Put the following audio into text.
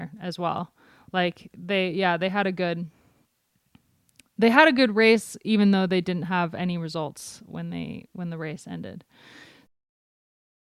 as well. Like they, yeah, they had a good they had a good race even though they didn't have any results when they when the race ended. So I I